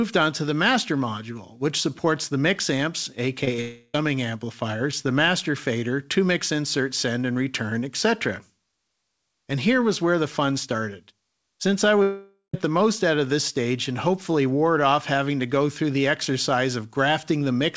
on to the master module, which supports the mix amps, aka summing amplifiers, the master fader, two mix insert, send, and return, etc. And here was where the fun started. Since I was the most out of this stage and hopefully ward off having to go through the exercise of grafting the mix